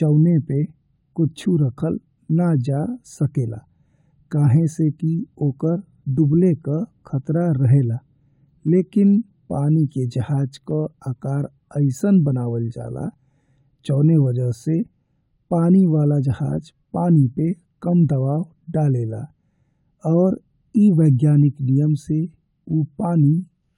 जौन पे कुछु रखल ना जा सकेला कहे से की ओकर डूबले का ख़तरा रहेला लेकिन पानी के जहाज का आकार अइसन बनावल जाला। जौन वजह से पानी वाला जहाज पानी पे कम दबाव डाले ला और ए वैज्ञानिक नियम से ऊ पानी